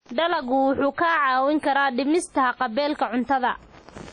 Dalaggu wuxuu kaa caawin karaa dhimista haqab-beelka cuntada.